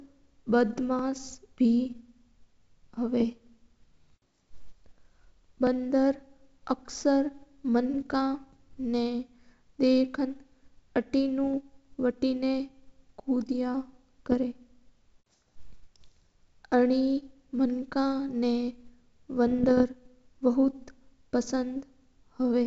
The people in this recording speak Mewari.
बदमास हवा अणि बो मणका ना डाकण अतिनु अतनी बागा हा।